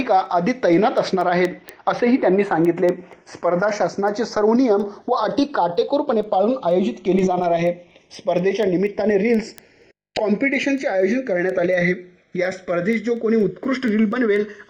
आदी तैनात असणार आहेत असेही त्यांनी सांगितले स्पर्धा शासनाचे सर्व नियम व अटी काटेकोरपणे पाळून आयोजित केली जाणार आहे स्पर्धेच्या निमित्ताने रील्स कॉम्पिटिशनचे आयोजन करण्यात आले आहे या स्पर्धेत जो कोणी उत्कृष्ट रील बनवेल